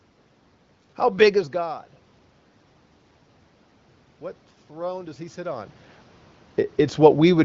How big is God? What throne does he sit on? It's what we would